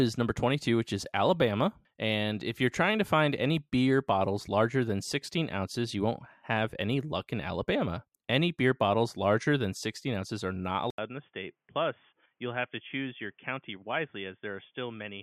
is number 22, which is Alabama. And if you're trying to find any beer bottles larger than 16 ounces, you won't have any luck in Alabama. Any beer bottles larger than 16 ounces are not allowed in the state. Plus, you'll have to choose your county wisely, as there are still many